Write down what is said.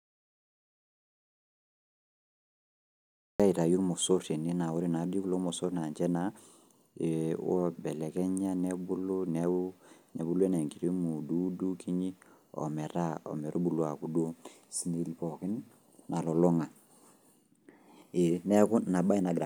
aitayu irmosor tene na ore nadi kulo mosor na nche naa, oibelekenya nebulu, neeku nebulu ene nkiti muduudu kinyi, ometaa ometubulu aku duo snail pookin, nalulung'a. Neeku inabae nagira